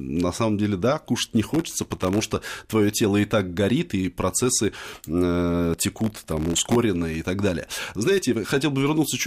самом деле, да, кушать не хочется, потому что твое тело и так горит, и процессы текут там ускоренные и так далее. Знаете, хотел бы вернуться